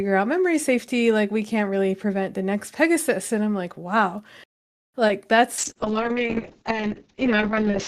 out memory safety like we can't really prevent the next pegasus and i'm like wow like that's alarming and you know i run this